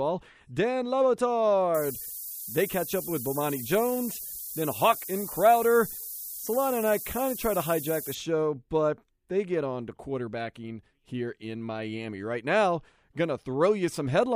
Dan Le Batard, they catch up with Bomani Jones, then Hawk and Crowder. Solana and I kind of try to hijack the show, but they get on to quarterbacking here in Miami. Right now, gonna throw you some